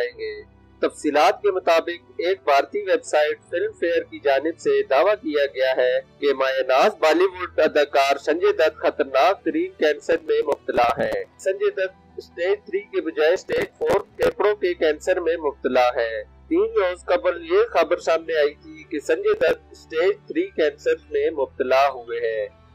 जाएंगे तफसीलात के मुताबिक एक भारतीय वेबसाइट फिल्म फेयर की जानब से दावा किया गया है कि मायानाज बॉलीवुड अदाकार संजय दत्त खतरनाक तरीन कैंसर में मुबतला है संजय दत्त स्टेज थ्री के बजाय स्टेज फोर फेफड़ों के कैंसर में मुबतला है तीन रोज कबल ये खबर सामने आई थी कि Sanjay Dutt stage three cancer में मुबतला हुए हैं